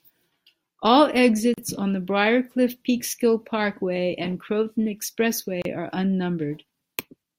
All exits on the Briarcliff-Peeksill Parkway and Croton Expressway are unnumbered.